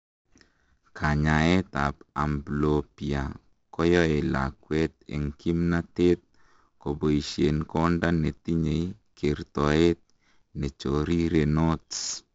kanyaet ab amblyopia koyoe lakwet en kimnatet koboishen konda netinyei kertoet nechorirenot